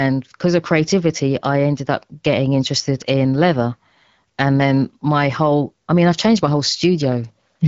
and because of creativity, I ended up getting interested in leather. And then my whole, I mean, I've changed my whole studio